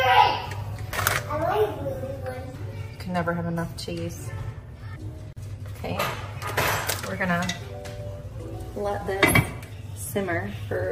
Can never have enough cheese. Okay, we're gonna let this simmer for